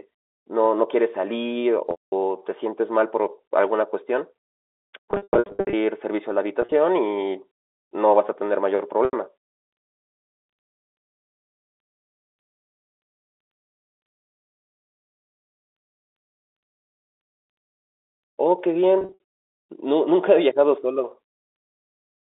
no, no quieres salir o te sientes mal por alguna cuestión, pues puedes pedir servicio a la habitación y no vas a tener mayor problema. Oh, qué bien. Nu- nunca he viajado solo.